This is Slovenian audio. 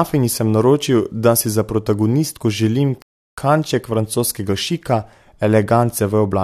sem naročil, da si za protagonistko želim kanček francoskega šika, elegance v